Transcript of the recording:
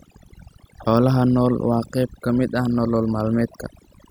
Xoolaha nool waa qayb ka mid ah nolol maalmeedka.